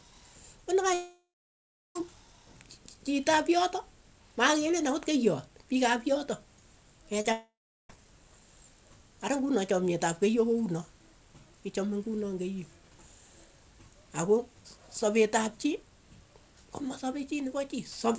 konakainyoru chi- chi- chitap yotok, makelen ang'ot keiyot, piik ap yotok, kechamin, ara ng'uno chamet ap keiyo kounoo, kichamin kuno eng' keiyo, ako sapeet ap chii, komasepe chii nepo chii, sape